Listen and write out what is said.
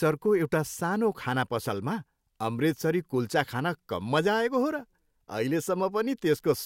एउटा सानो खाना पसलमा अमृतसरी कुल्चा खान कम मजा आएको हो र! अहिलेसम्म पनि त्यसको